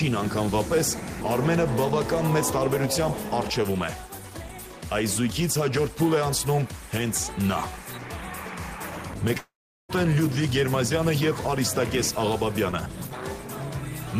անգամվա պես Արմենը բավական մեծ տարբերությամբ արժևում է։ Այս զույգից հաջորդ փուլ է անցնում հենց նա։ մոտ են Լյուդվիգ Երմազյանը եւ Արիստակես Աղաբաբյանը։